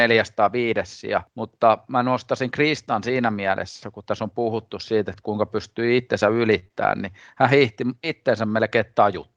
405, ja, mutta mä nostasin Kristan siinä mielessä, kun tässä on puhuttu siitä, että kuinka pystyy itsensä ylittämään, niin hän hiihti itsensä melkein